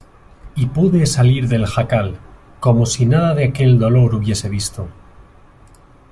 y pude salir del jacal como si nada de aquel dolor hubiese visto .